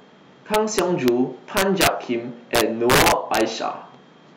Kang Siong Joo Tan Jiak Kim and Noor Aishah